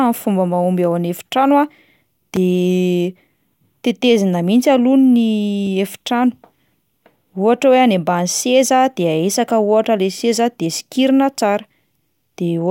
amin'ny fomba mahomby ao an'efitrano a: de tetezina mihitsy aloha ny efitrano, ohatra hoe any ambany seza de ahisaka ohatra le seza de sikirina tsara, de